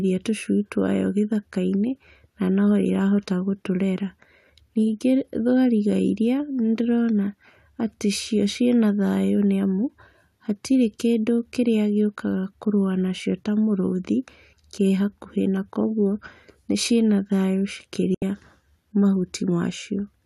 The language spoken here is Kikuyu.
tũcui twayo gĩthaka-inĩ na no ĩrahota gũtũrera. Ningĩ thwariga iria nĩ ndĩrona atĩ cio ciĩna thayũ nĩ amu, hatirĩ kĩndũ kĩrĩa gĩũkaga kũrũa nacio ta mũrũthi kĩ hakuhĩ, na kwoguo ciĩna thayũ cikĩria mahuti maacio.